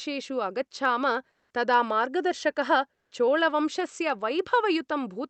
अगच्छाम तदा मार्गदर्शकः चोळवंशस्य वैभवयुतं भूतकालं